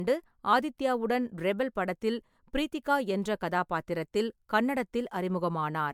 ஆண்டு ஆதித்யாவுடன் ரெபெல் படத்தில் ப்ரீத்திகா என்ற கதாபாத்திரத்தில் கன்னடத்தில் அறிமுகமானார்.